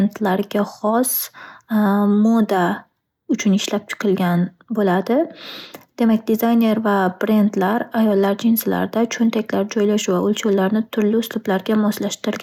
brendlarga xos moda uchun ishlab chiqilgan bo'ladi. Demak, dizayner va brendlar ayollar jensilarida cho'ntaklar joylashuv va o'lchovlarni turli uslublarga moslashtirgan